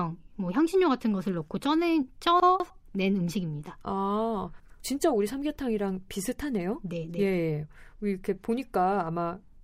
뭐 향신료 같은 것을 넣고 쪄내, 쪄서 낸 음식입니다. 아, 진짜 우리 삼계탕이랑 비슷하네요. 네, 네. 예. 예. 뭐 이렇게 보니까 아마